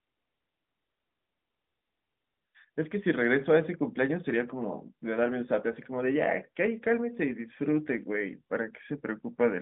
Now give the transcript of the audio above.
Es que si regreso a ese cumpleaños sería como de darme un zape, así como de ya, cá- cálmese y disfrute, güey. ¿Para qué se preocupa de